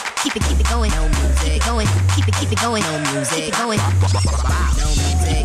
Keep it, keep it going. No music. going. Keep it, keep it going. No music. going. No music.